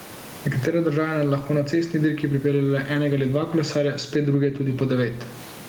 Nekatere države lahko na cestni dirki pripeljejo le enega ali dva kolesarja, spet druge tudi po devet.